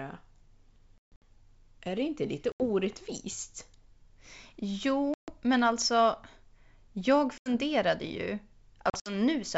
Äh, är det inte lite orättvist? Jo, men alltså... Jag funderade ju, alltså nu så